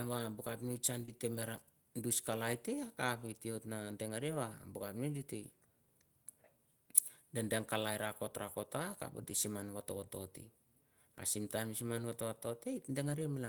va bu kepnits chan bu dus kalai te akap gite ot ne deng ari o bu kepnits di deng deng kalai rakot rakot ah kap ti simi ian voto voto asim taim simi mon votovoto eh deng a ri malan